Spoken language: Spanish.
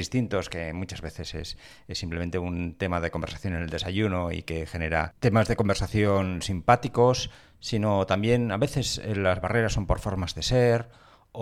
distintos, que muchas veces es, es, simplemente un tema de conversación en el desayuno y que genera temas de conversación simpáticos, sino también a veces eh, las barreras son por formas de ser